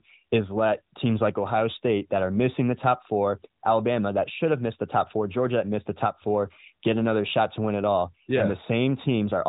is let teams like Ohio State that are missing the top four, Alabama that should have missed the top four, Georgia that missed the top four, get another shot to win it all. Yeah. And the same teams are